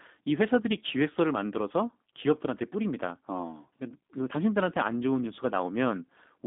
이 회사들이 기획서를 만들어서 기업들한테 뿌립니다. 어. 그 당신들한테 안 좋은 뉴스가 나오면